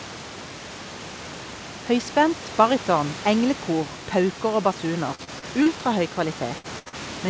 Høyspent, baryton, englekor, pauker og basuner, ultrahøy kvalitet,